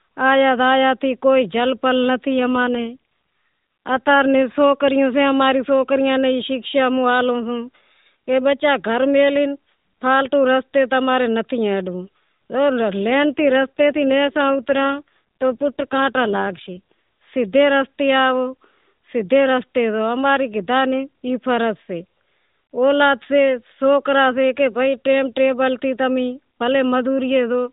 آیا زایا تھی کوئی جھل پل نتھی اماں نی، اتاری شوکریوں سے ای سوکریاں نوں شکشا ہالوں اے بچا گھر میلہے فالتو رستے تاں نتھی ہلنڑو رستے تھی نیسا اوتریا تو کانٹا لاگشیں، کے رستے آئو کے راستے زائو سوکرا سے تو بھائی ٹیم ٹیبل تھی تمیں بھلیں مزوریے